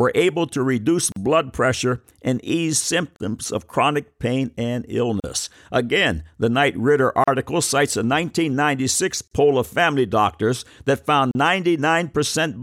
were able to reduce blood pressure and ease symptoms of chronic pain and illness. Again, the Knight Ridder article cites a 1996 poll of family doctors that found 99%